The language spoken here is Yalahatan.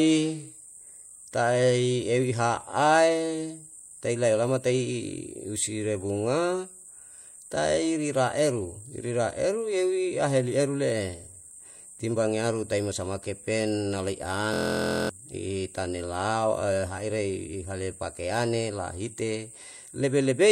tae ewi ha'ae tai lae olama tai usi re bunga tae ri ra eru, ri ra eru yewi ahelieru le'e timbang yaru tae mo sama kepen naloi an i tane lao haere i hale pakeane lahite lebe lebe